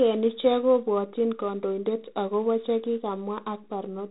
en ichek kopwatyin kandoindet agopo chekikamwa ak barnotik